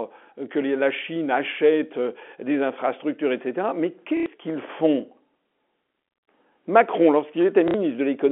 que la Chine achète des infrastructures, etc. Mais qu'est-ce qu'ils font Macron, lorsqu'il était ministre de